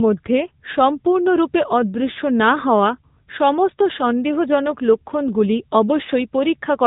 মধ্যে, সম্পূর্ণরূপে অদৃশ্য না হওয়া, সমস্ত সন্দেহজনক লক্ষণগুলি, অবশ্যই পরীক্ষা